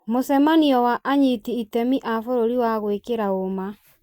mũcemanio wa anyiti itemi a bũrũri wa gwĩkĩra ũma.